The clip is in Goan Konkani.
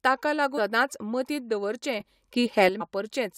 ताका लागून सदांच मतींत दवरचें की हॅलमॅट वापरचेंच.